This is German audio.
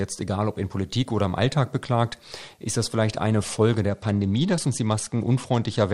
jetzt egal ob in Politik oder im Alltag, beklagt. Ist das vielleicht eine Folge der Pandemie, dass uns die Masken unfreundlicher